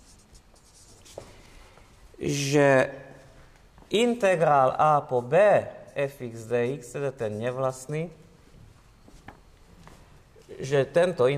že integrál a po b fx dx, teda ten nevlastný, že tento